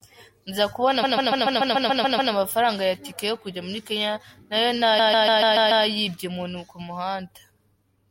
Nza kubona amafaranga ya ticket yo kujya muri Kenya nayo nayibye umuntu ku muhanda.